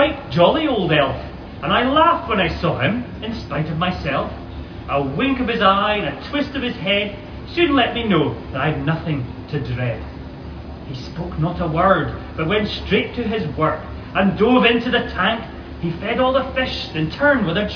right jolly old elf, and I laughed when I saw him, in spite of myself. A wink of his eye and a twist of his head soon let me know that i had nothing to dread. He spoke not a word, but went straight to his work, and dove into the tank. He fed all the fish, then turned with a